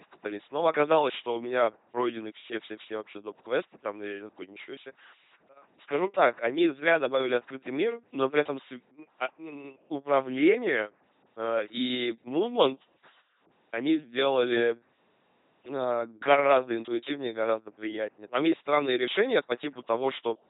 в Каталист снова. Оказалось, что у меня пройдены все-все-все вообще доп-квесты там, я такой, ничего себе. Э, скажу так, они зря добавили открытый мир, но при этом св... А, управление uh, и мувмент... Movement они сделали а, гораздо интуитивнее, гораздо приятнее. Там есть странные решения по типу того, что